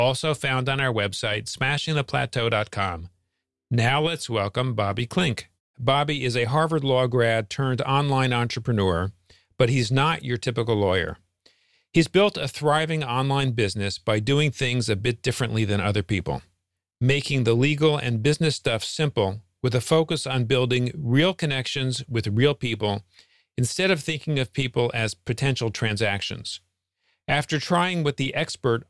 also found on our website, smashingtheplateau.com. Now let's welcome Bobby Klink. Bobby is a Harvard Law grad turned online entrepreneur, but he's not your typical lawyer. He's built a thriving online business by doing things a bit differently than other people, making the legal and business stuff simple with a focus on building real connections with real people instead of thinking of people as potential transactions. After trying what the expert